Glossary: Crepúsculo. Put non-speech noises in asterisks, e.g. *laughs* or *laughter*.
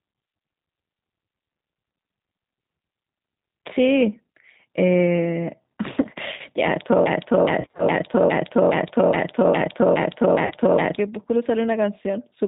Sí, eh, *laughs* ya, esto, Crepúsculo sale una canción,